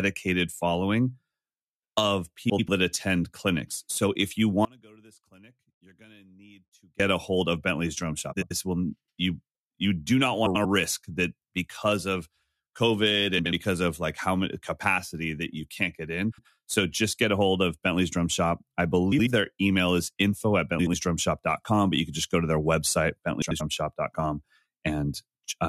dedicated following of people that attend clinics. So if you want to go to this clinic, you're going to need to get a hold of Bentley's Drum Shop. This will you you do not want to risk that because of COVID and because of like how much capacity that you can't get in. So just get a hold of Bentley's Drum Shop. I believe their email is info at bentley'sdrumshop.com, but you can just go to their website, bentley'sdrumshop.com and